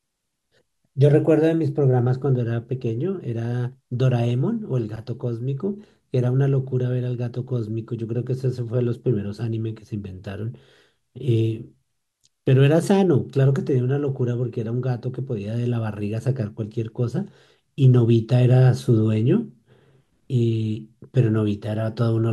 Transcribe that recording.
Yo recuerdo de mis programas cuando era pequeño, era Doraemon o El Gato Cósmico. Era una locura ver al Gato Cósmico. Yo creo que ese ese fue de los primeros anime que se inventaron. eh, pero era sano, claro que tenía una locura porque era un gato que podía de la barriga sacar cualquier cosa y Nobita era su dueño. Y, pero Nobita era todo un